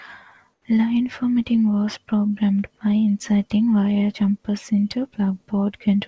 Line formatting was programmed by inserting wire jumpers into a plugboard control